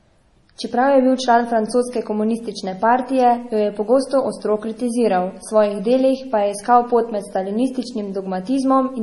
Čeprav je bil član francoske komunistične partije, jo je pogosto ostro kritiziral, v svojih delih pa je iskal pot med stalinističnim dogmatizmom